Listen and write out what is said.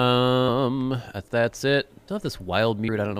Um, I think that's it. still have this wild mute fruit. I don't know